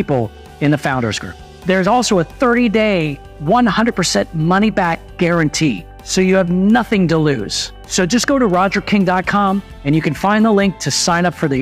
people in the founders group. There's also a 30 day, 100% money back guarantee. So you have nothing to lose. So just go to rogerking.com and you can find the link to sign up for the